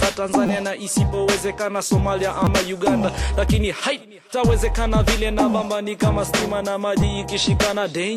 Tanzania na isipowezekana Somalia ama Uganda lakini hai tawezekana vile na bamba ni kama stima na maji ikishikana